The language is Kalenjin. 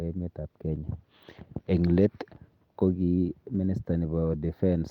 emetab Kenya. Eng' let, kokiy minister nebo defense